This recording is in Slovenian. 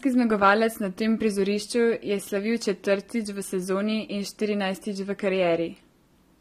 zmagovalec na tem prizorišču je slavil četrtič v sezoni in štirinajstič v karieri.